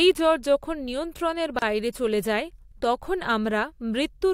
জ্বর যখন নিয়ন্ত্রণের বাইরে চলে যায় তখন আমরা মৃত্যুর